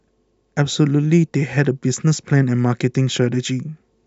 absolutely they had a business plan and marketing strategy